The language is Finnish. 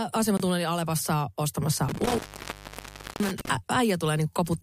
asematunnelin Alepassa ostamassa äijä tulee niin koputtaa